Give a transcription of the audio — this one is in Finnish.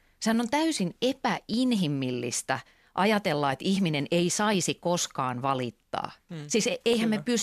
sehän on täysin epäinhimillistä – ajatellaan, että ihminen ei saisi koskaan valittaa. Hmm. Siis e- eihän Kyllä. me